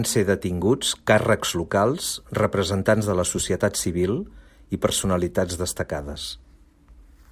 ser detinguts càrrecs locals, representants de la societat civil i personalitats destacades.